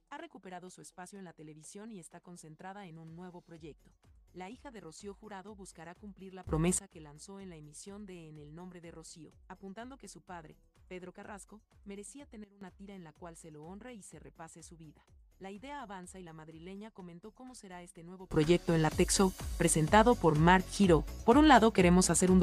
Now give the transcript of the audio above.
Ha recuperado su espacio en la televisión y está concentrada en un nuevo proyecto. La hija de Rocío Jurado buscará cumplir la promesa que lanzó en la emisión de En el nombre de Rocío, apuntando que su padre, Pedro Carrasco, merecía tener una tira en la cual se lo honre y se repase su vida. La idea avanza y la madrileña comentó cómo será este nuevo proyecto en la Texo, presentado por Mark Giro. Por un lado queremos hacer un